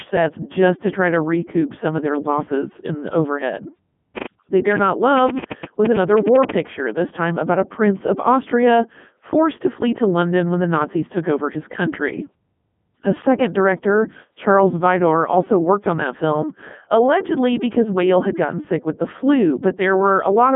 sets just to try to recoup some of their losses in the overhead. They Dare Not Love was another war picture, this time about a prince of Austria forced to flee to London when the Nazis took over his country. A second director, Charles Vidor, also worked on that film, allegedly because Whale had gotten sick with the flu, but there were a lot